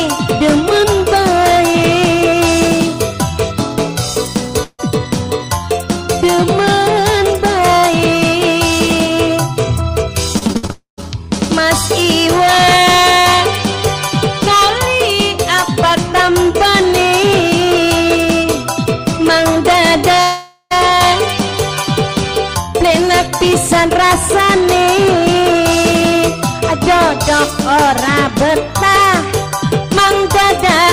Enak pisan rasane Dodok ora betah Mang dada